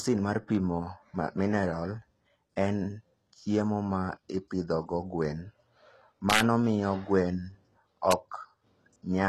masin mar pimo mineral e chiemo ma ipidhogo gwen, mano miyo gwen ok nya